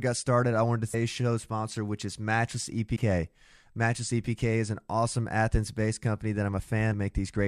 got started, I wanted to today's show sponsor, which is Matchless EPK. Matchless EPK is an awesome Athens based company that I'm a fan make these great